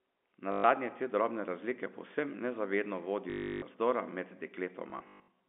Nazadnje te drobne razlike povsem nezavedno vodijo razdora med dekletoma.